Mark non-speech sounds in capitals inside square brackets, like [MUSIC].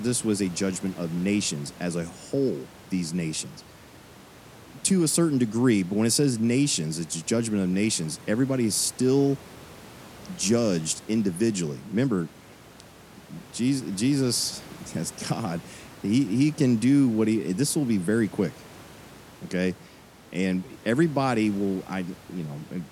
this was a judgment of nations as a whole, these nations. To a certain degree, but when it says nations, it's judgment of nations, everybody is still judged individually. Remember, Jesus, Jesus as [LAUGHS] God, he, he can do what he, this will be very quick. Okay and everybody will i you know